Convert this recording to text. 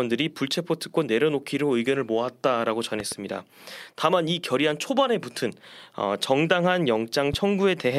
의원들이 불체포 특권 내려놓기로 의견을 모았다라고 전했습니다. 다만 이 결의안 초반에 붙은 어, 정당한 영장 청구에 대해